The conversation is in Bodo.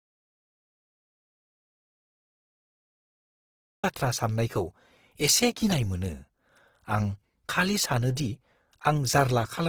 बाथ्रा साननायखौ एसे गिनाय मोनो। आं खालि सानो दि आं जारला